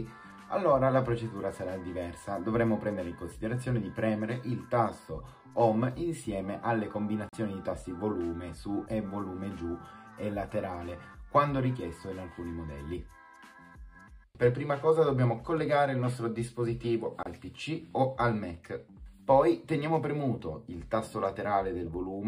allora la procedura sarà diversa. Dovremo prendere in considerazione di premere il tasto Home insieme alle combinazioni di tasti volume su e volume giù e laterale quando richiesto in alcuni modelli. Per prima cosa dobbiamo collegare il nostro dispositivo al PC o al Mac. Poi teniamo premuto il tasto laterale del volume